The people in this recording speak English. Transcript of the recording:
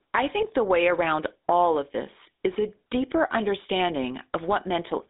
I think the way around all of this is a deeper understanding of what mental